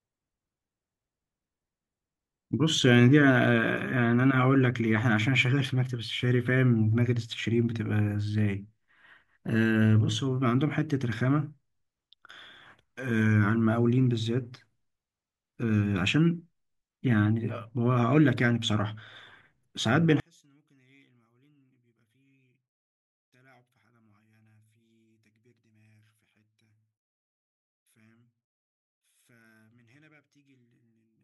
بص يعني دي آه، يعني أنا هقول لك ليه إحنا عشان شغال في مكتب استشاري فاهم دماغ الاستشاريين بتبقى إزاي آه بص هو بيبقى عندهم حتة رخامة آه عن المقاولين بالذات آه عشان يعني هو هقول لك يعني بصراحة ساعات بنحس ان ممكن ايه المقاولين بيبقى فيه تلاعب في حالة معينة في تكبير دماغ في حتة فاهم فمن هنا بقى بتيجي ال- ال-